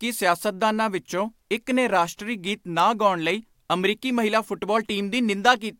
ਸਿਆਸਤਦਾਨਾਂ ਵਿੱਚੋਂ ਇੱਕ ਨੇ ਰਾਸ਼ਟਰੀ ਗੀਤ ਨਾ ਗਾਉਣ ਲਈ ਅਮਰੀਕੀ ਮਹਿਲਾ ਫੁਟਬਾਲ ਟੀਮ ਦੀ ਨਿੰਦਾ